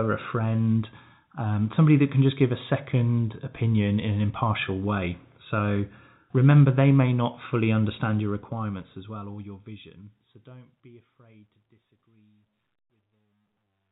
a friend, um, somebody that can just give a second opinion in an impartial way. So remember, they may not fully understand your requirements as well or your vision. So don't be afraid to disagree with them um,